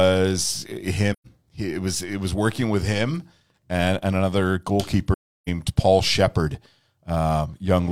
was him. it was it was working with him and, and another goalkeeper named Paul Shepard, uh, young